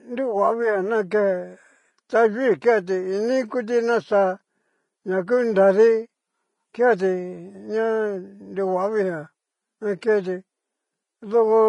nruhuavii jan ña ke ta yui keti inikuti naxa na ku nradi keati ña nruguavii han ñaketi, doko